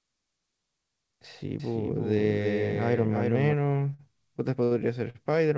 Sí, pues de Iron Man menos. Putas podría ser Spider-Man